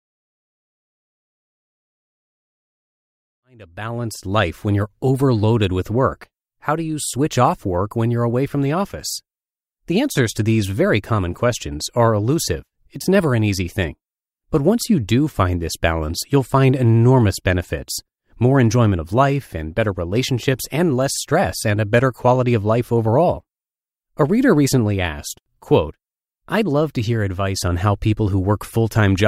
of ZenHabits.net. How do you find a balanced life when you're overloaded with work? How do you switch off work when you're away from the office? The answers to these very common questions are elusive. It's never an easy thing. But once you do find this balance, you'll find enormous benefits more enjoyment of life, and better relationships, and less stress, and a better quality of life overall. A reader recently asked, quote, I'd love to hear advice on how people who work full time